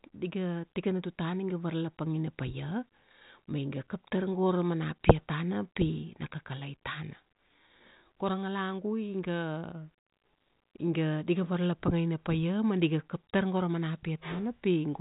diga, tikana tutana iga varlapangine paia, ma iga kap tar go ra mana pia tana, pi na kakalai tana. Gora ngalgu iga, iga di ga varlapangaina paia ma di ga kaptar ra mana pia tana pi